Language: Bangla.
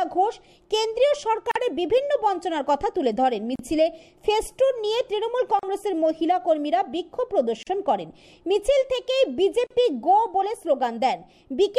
ঘোষ কেন্দ্রীয় সরকারের বিভিন্ন বঞ্চনার কথা তুলে ধরেন মিছিলে ফেস্টুন নিয়ে তৃণমূল কংগ্রেসের মহিলা কর্মীরা বিক্ষোভ প্রদর্শন করেন মিছিল থেকে বিজেপি গো বলে স্লোগান দেন বিকেল